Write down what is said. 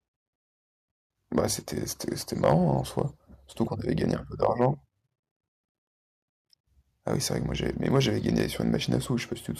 Bah, c'était c'était- c'était marrant hein, en soi. Surtout qu'on avait gagné un peu d'argent. Ah oui, c'est vrai que moi j'avais. Mais moi j'avais gagné sur une machine à sous, je sais pas si tu te